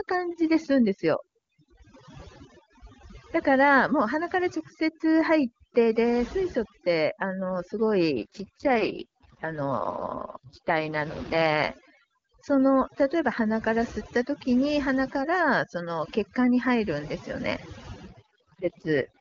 感じで吸うんですよ。だからもう鼻から直接入って、で、水素って、あの、すごいちっちゃい、あの、気体なので、その、例えば鼻から吸った時に鼻からその血管に入るんですよね。接。